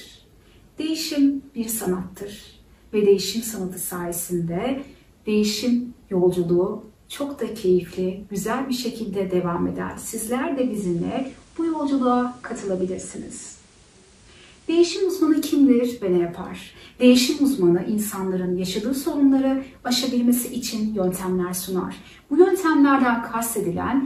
Değişim bir sanattır ve değişim sanatı sayesinde değişim yolculuğu çok da keyifli, güzel bir şekilde devam eder. Sizler de bizimle bu yolculuğa katılabilirsiniz. Değişim uzmanı kimdir ve ne yapar? Değişim uzmanı insanların yaşadığı sorunları aşabilmesi için yöntemler sunar. Bu yöntemlerden kastedilen